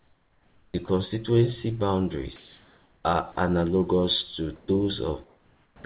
The constituency boundaries are analogous to those of